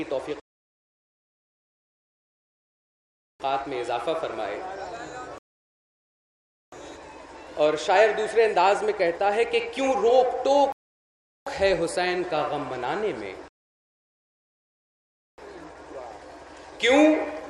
کی توفیقات میں اضافہ فرمائے اور شاعر دوسرے انداز میں کہتا ہے کہ کیوں روک ٹوک ہے حسین کا غم منانے میں کیوں